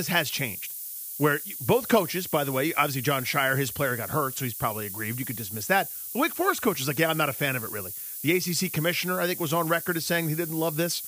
has changed. Where both coaches, by the way, obviously Jon Scheyer, his player got hurt, so he's probably aggrieved. You could dismiss that. The Wake Forest coach is like, yeah, I'm not a fan of it, really. The ACC commissioner, I think, was on record as saying he didn't love this.